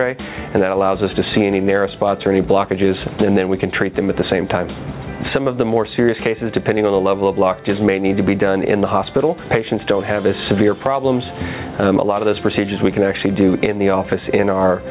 and that allows us to see any narrow spots or any blockages and then we can treat them at the same time. Some of the more serious cases, depending on the level of blockages, may need to be done in the hospital. Patients don't have as severe problems. Um, a lot of those procedures we can actually do in the office in our